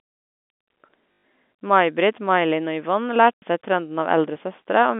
May Britt, May Linn og Yvonne lærte seg trenden av eldre søstre og